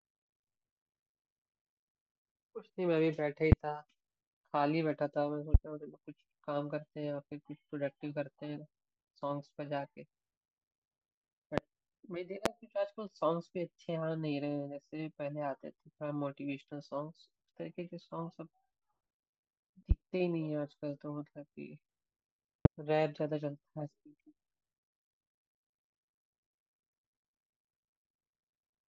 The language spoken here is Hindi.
कुछ नहीं मैं भी बैठा ही था खाली बैठा था मैं सोचा मतलब कुछ काम करते हैं या फिर कुछ प्रोडक्टिव करते हैं सॉन्ग्स पर जाके बट मैं देखा कुछ आजकल सॉन्ग्स भी अच्छे आ नहीं रहे हैं जैसे पहले आते थे थोड़ा मोटिवेशनल सॉन्ग्स उस तरीके के सॉन्ग्स अब दिखते ही नहीं है आजकल तो मतलब कि रैप ज्यादा चलता है आजकल।